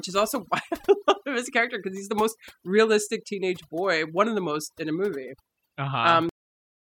is also why I love his character because he's the most realistic teenage boy, one of the most in a movie. Uh-huh. Um,